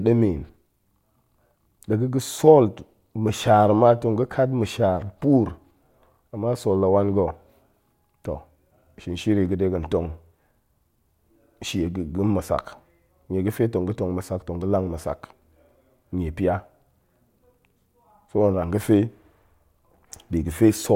ɗemen, la ga̱-ga̱ sool ma̱shaar ma tong ga̱ kat ma̱shaar puur. ama sool la wan ga̱, toh, shin shiri de ga̱n tong ga̱ ma̱sak nie ga̱fe tong ga̱ tong nma̱sak, tong ga̱ lang nma̱sak nie pia. so hen rang ga̱fe bi ga̱fe sool